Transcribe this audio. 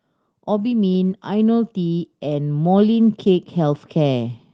Obimin Ionil T and Molnylcke Health Care